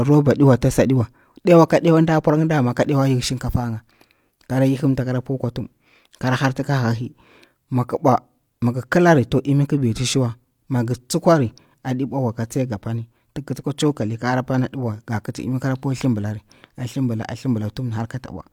roba ɗiwa ɗewa ka ɗewa tinda pwarnga ki kari, ka ɗewa yihi shinkafa nge, kara yahimta kora pu akwa tuhum kara harti ka hahi, mi ƙi bwa mi gir kliri imini ƙi beti shuwa, mi ngir tsukwarika tsai ga aɗi bwa wa, ga kiti imi kora pu a thlbikari athlibila tuhum ni har kata bwa,